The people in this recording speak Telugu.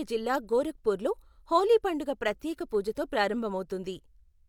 జిల్లా గోరఖ్పూర్లో హోలీ పండుగ ప్రత్యేక పూజతో ప్రారంభమవుతుంది.